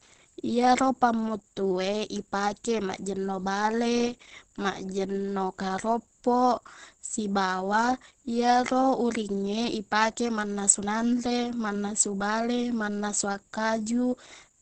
Iyaro pammuttu e ipake maqjenno bale maqjenno karoppok sibawa iyaro uringnge ipake mannasu nanre mannasu bale mannasu akkaju